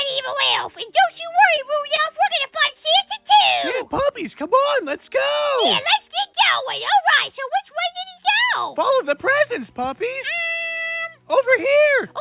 evil elf! And don't you worry, Rudolph, we're gonna find Santa too! Yeah, puppies, come on, let's go! Yeah, let's get going! Alright, so which way did he go? Follow the presents, puppies! Um, over here! Over